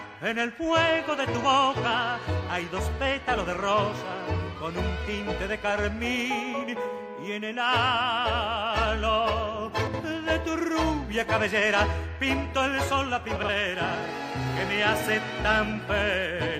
en el fuego de tu boca hay dos pétalos de rosa con un tinte de carmín y en el halo de tu rubia cabellera pinto el sol la primavera que me hace tan feliz.